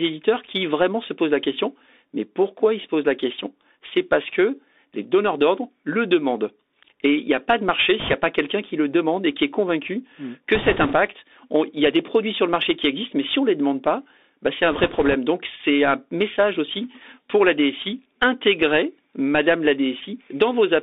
éditeurs qui vraiment se posent la question. Mais pourquoi ils se posent la question C'est parce que les donneurs d'ordre le demandent. Et il n'y a pas de marché s'il n'y a pas quelqu'un qui le demande et qui est convaincu mm. que cet impact, il y a des produits sur le marché qui existent, mais si on ne les demande pas, bah c'est un vrai problème. Donc c'est un message aussi pour la DSI, intégrer, Madame la DSI, dans vos